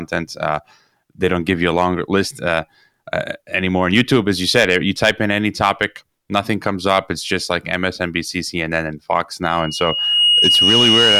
content uh, they don't give you a longer list uh, uh anymore and youtube as you said eh, you type in any topic nothing comes up it's just like msnbc cnn and fox now and so it's really weird i